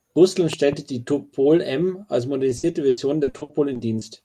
Russland stellte die Topol-M als modernisierte Version der Topol in Dienst.